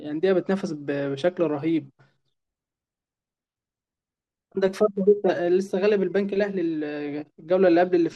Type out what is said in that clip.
أندية بتنافس ب- بشكل رهيب عندك فاركو لسه لسه غلب البنك الأهلي ال- الجولة اللي قبل اللي